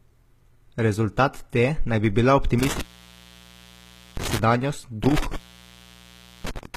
Rezultat te naj bi bila optimistična sedanjost,